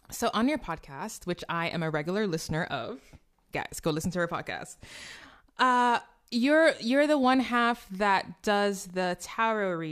So, on your podcast, which I am a regular listener of, guys, go listen to her podcast. Uh, you're you're the one half that does the tarot